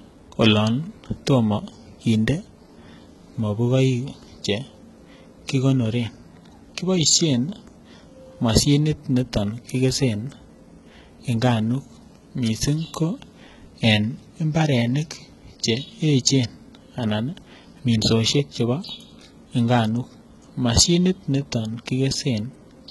olon tom kinde mokuboik che kigonoren kiboishen moshinit niton ii kigesen nganuk missing ko en mbaronok che echen anan ii minsoshek chebo nganuk mashinik niton kigesen